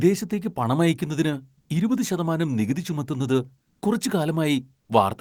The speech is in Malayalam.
വിദേശത്തേക്ക് പണമയക്കുന്നതിന് ഇരുപത് ശതമാനം നികുതി ചുമത്തുന്നത് കുറച്ചുകാലമായി